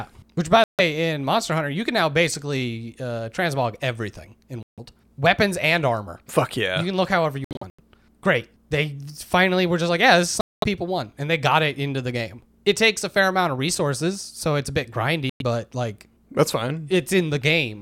Which, by way, in Monster Hunter, you can now basically uh, transmog everything in world weapons and armor. Fuck yeah. You can look however you want. Great. They finally were just like, yeah, this is people want. And they got it into the game. It takes a fair amount of resources, so it's a bit grindy, but like. That's fine. It's in the game.